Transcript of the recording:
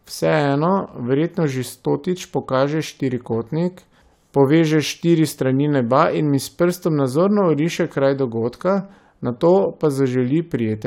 Vseeno, verjetno že stotič pokaže štirikotnik, poveže štiri strani neba in mi s prstom nazorno oriše kraj dogodka, nato pa zaželi prijeten